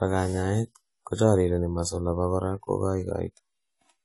kanyaet, kochorireni muscle abakora kogoikoitu